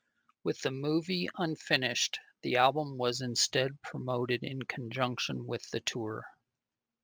With the movie unfinished, the album was instead promoted in conjunction with the tour.